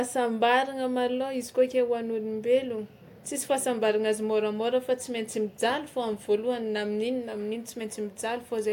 Fahasambaragna malôha izy koa ke ho ain'olombelona, tsisy fahasambarana azo môramôra fa tsy maintsy fao am'voalohany na amin'ino na amin'ino tsy maintsy mijaly fao zay